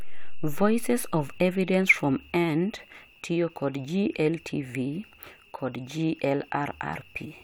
Voices of Evidence from End-tiyo kod GLTV kod GLRRP